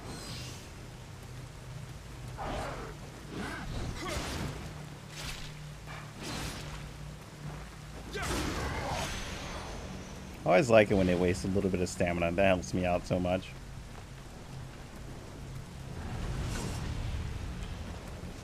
always like it when they waste a little bit of stamina. That helps me out so much.